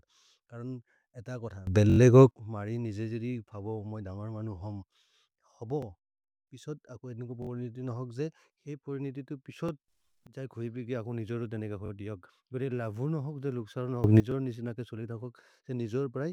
बेरे लावुन होग दे लुक्सरन होग निज़र निशिना के सुलिध होग ते निज़र पराई